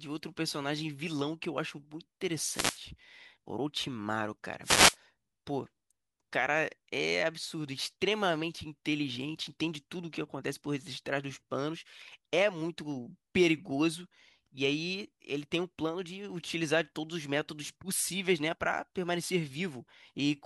de outro personagem vilão que eu acho muito interessante. Orochimaru, cara. Pô, O cara é absurdo, extremamente inteligente, entende tudo o que acontece por detrás dos panos, é muito perigoso. E aí ele tem um plano de utilizar todos os métodos possíveis, né, para permanecer vivo e